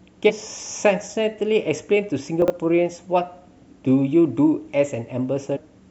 can you succinctly explain to Singaporeans what do you do as an ambassador